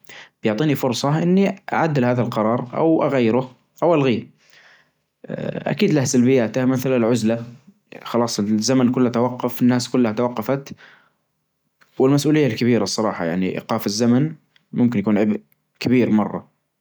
يعطيني فرصة إني أعدل هذا القرار أو غيره أو ألغيه، آآ أكيد له سلبياته مثلا العزلة خلاص الزمن كله توقف الناس كلها توقفت والمسؤولية الكبيرة الصراحة يعني إيقاف الزمن ممكن يكون عبء كبير مرة.